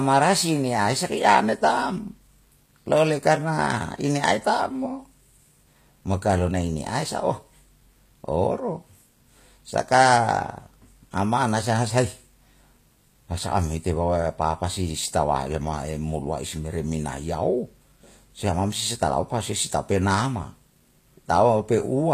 marasi ne aisa ke yame tam, ole karna ini ae tam mo kalu nei ni aisa oro. Saka ama ana sahasa'i masa ameite wawaya papasi histawale moa ayemo rua ismere minaiya. Si anam sisi talaopa suitape naama, tao upe uwa.